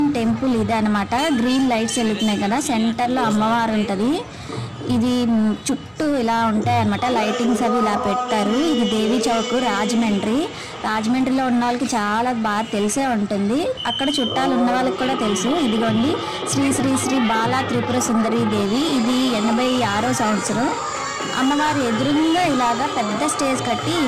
temple ఇదే అనమాట green lights వెళ్తున్నాయి కదా సెంటర్లో అమ్మవారు ఉంటుంది ఇది చుట్టూ ఇలా ఉంటాయి అనమాట లైటింగ్స్ అవి ఇలా పెట్టారు ఇది దేవి చౌక్ రాజమండ్రి రాజమండ్రిలో ఉన్న వాళ్ళకి చాలా బాగా తెలిసే ఉంటుంది అక్కడ చుట్టాలు ఉన్న వాళ్ళకి కూడా తెలుసు ఇదిగోండి శ్రీ శ్రీ శ్రీ బాలా త్రిపుర సుందరి దేవి ఇది ఎనభై ఆరో సంవత్సరం అమ్మవారి ఎదురుగా ఇలాగా పెద్ద స్టేజ్ కట్టి